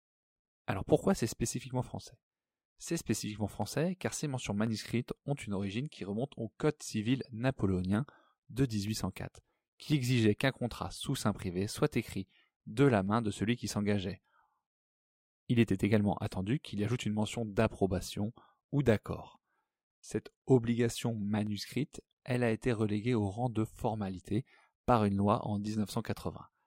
Alors pourquoi c'est spécifiquement français C'est spécifiquement français car ces mentions manuscrites ont une origine qui remonte au Code civil napoléonien de 1804, qui exigeait qu'un contrat sous sein privé soit écrit de la main de celui qui s'engageait. Il était également attendu qu'il y ajoute une mention d'approbation ou d'accord. Cette obligation manuscrite, elle a été reléguée au rang de formalité par une loi en 1980.